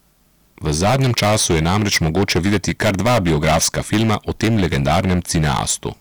V zadnjem času je namreč mogoče videti kar dva biografska filma o tem legendarnem cineastu.